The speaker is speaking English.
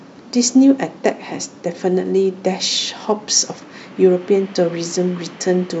this new attack has definitely dashed hopes of european tourism's return to